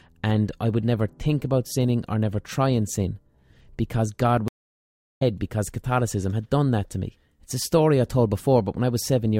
and I would never think about sinning or never try and sin because God was head, because Catholicism had done that to me. It's a story I told before, but when I was seven